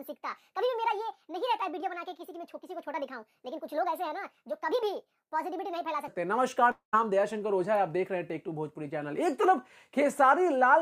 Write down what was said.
मानसिकता कभी भी मेरा ये नहीं रहता है वीडियो बना के किसी की मैं किसी को छोटा दिखाऊं लेकिन कुछ लोग ऐसे है ना जो कभी भी पॉजिटिविटी नहीं फैला सकते नमस्कार नाम दयाशंकर ओझा है आप देख रहे हैं टेक टू भोजपुरी चैनल एक तरफ खेसारी लाल